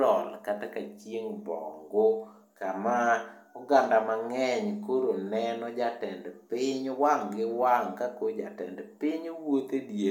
kata kachieng' bongu. Kama oganda mang'eny koro neno jatend piny wang' gi wang' ka ko jatend piny wuothediergi